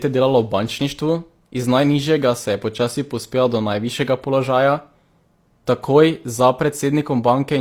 je delala v bančništvu, iz najnižjega se je počasi povzpela do najvišjega položaja, takoj za predsednikom banke